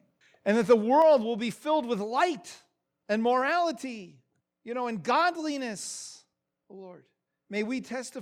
and that the world will be filled with light and morality, you know, and godliness, Lord. May we testify